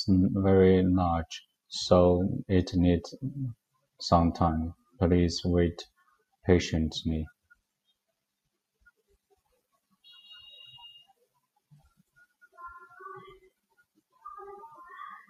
very large, so it needs some time. Please wait patiently.